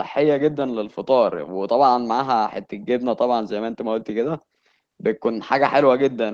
الصحية جدا للفطار وطبعا معاها حتة جبنة طبعا زي ما أنت ما قلت كده بتكون حاجة حلوة جدا